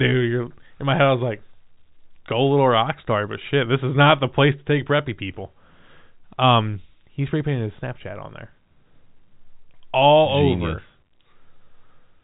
Dude, you're in my head I was like, go little rock star, but shit, this is not the place to take preppy people. Um, he's repainted his Snapchat on there. All Genius. over.